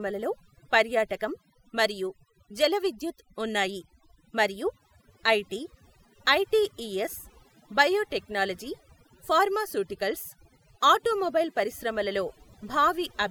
పర్యాటకం మరియు జలవిద్యుత్ ఉన్నాయి, మరియు IT, ITES, biotechnology, pharmaceuticals, automobile పరిశ్రమలలో భావి